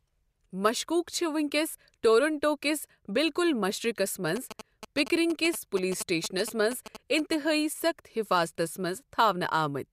مشكوُک چھِ وُنکیٚس ٹورنٛٹو کِس بِلکُل مشرِقس منٛز، پِکرِنٛگ کِس پُلیٖس سٕٹیشنَس منٛز اِنتِہٲیی سخٕت حفاضتس منٛز تھاونہٕ آمٕتۍ